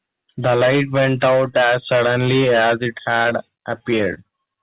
The light went out as suddenly as it had appeared.